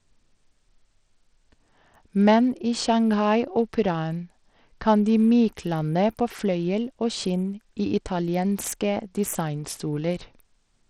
Men i Shanghai-operaen kan de myklande på fløyel og skinn i italienske designstoler.